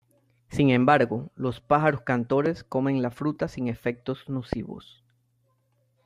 Sin embargo, los pájaros cantores comen la fruta sin efectos nocivos.